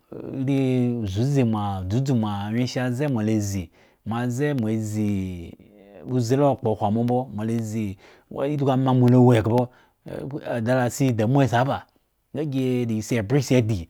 iri zi uzi maa dzu dzu maa anwyenshe ze mo ta ta zi moze mo la zii ozi la kpo khwo amo mbo mo la zi edgu ama mo la wu eghba du la si damuwa siba nga gi si ebre si di